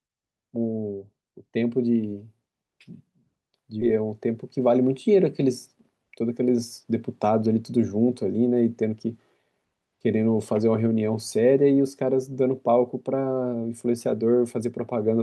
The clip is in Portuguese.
o, o tempo de, de é um tempo que vale muito dinheiro, aqueles, todos aqueles deputados ali, tudo junto ali, né? E tendo que querendo fazer uma reunião séria e os caras dando palco para influenciador fazer propaganda